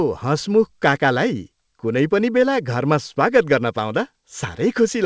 हँसमुख काकालाई कुनै पनि बेला घरमा स्वागत गर्न पाउँदा साह्रै खुसी